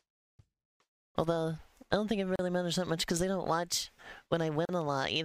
Although, I don't think it really matters that much, because they don't watch when I win a lot,